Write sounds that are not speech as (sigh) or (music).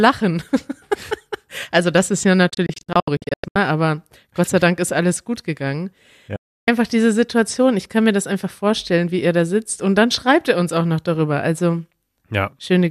Lachen. (laughs) Also das ist ja natürlich traurig erstmal, aber Gott sei Dank ist alles gut gegangen. Ja. einfach diese Situation, ich kann mir das einfach vorstellen, wie ihr da sitzt und dann schreibt er uns auch noch darüber. Also ja. schöne